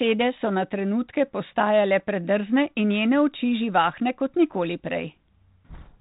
besede so na trenutke postajale predrzne in njene oči živahne kot nikoli prej.